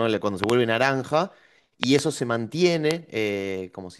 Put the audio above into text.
¿no? La- Cuando se vuelve naranja, y eso se mantiene, eh, como si